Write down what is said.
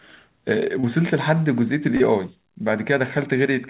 آه، وصلت لحد جزئيه الاي اي بعد كده دخلت غيري